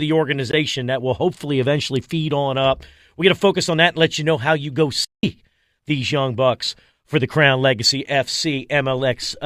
the organization that will hopefully eventually feed on up. We're going to focus on that and let you know how you go see these young bucks for the Crown Legacy FC MLX